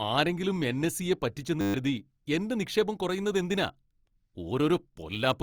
ആരെങ്കിലും N. S. ഇ.യെ പറ്റിച്ചെന്ന് കരുതി എൻ്റെ നിക്ഷേപം കുറയുന്നതെന്തിനാ! ഓരോരോ പൊല്ലാപ്പുകൾ!